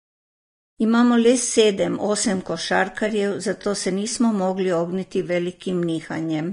Imamo le sedem, osem košarkarjev, zato se nismo mogli ogniti velikim nihanjem.